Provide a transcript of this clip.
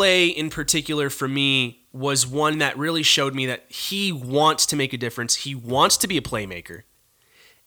play in particular for me was one that really showed me that he wants to make a difference. He wants to be a playmaker